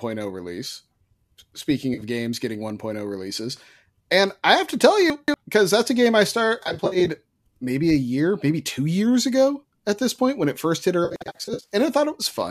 1.0 release speaking of games getting 1.0 releases and I have to tell you, because that's a game I start I played maybe a year, maybe two years ago at this point when it first hit early access, and I thought it was fun,